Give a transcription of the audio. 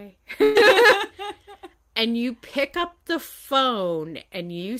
and you pick up the phone and you